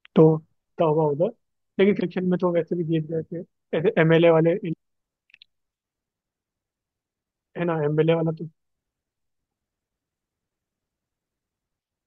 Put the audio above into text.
तो होगा उधर लेकिन इलेक्शन में तो वैसे भी जीत गए थे ऐसे एमएलए वाले है ना एमएलए वाला तो